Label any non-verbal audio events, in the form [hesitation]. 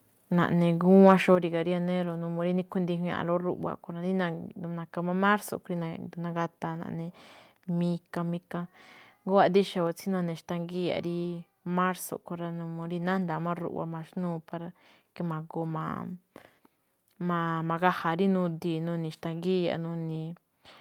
Naꞌne ngúwán xóó ri̱ga̱ rí enero. N [hesitation] uu rí níkhú ni̱díwiáanꞌlóꞌ rúꞌwa. A̱ꞌkhue̱n, na̱ꞌkha̱ máꞌ márso̱. A̱ꞌkhue̱n na̱gi̱ꞌdu̱u̱n nagata̱a̱ naꞌne mika mika, [noise] aguaꞌdíí xa̱bo̱ tsí nune̱ xtangíya̱ꞌ rí [noise] márso̱, a̱ꞌkhue̱n rá. N [hesitation] uu rí nánda̱a̱ máꞌ ruꞌwa maxnúu para magoo [hesitation] ma̱gaja̱a̱ rí nudii̱, nuni̱i̱ xtangíya̱ꞌ nuni̱i̱,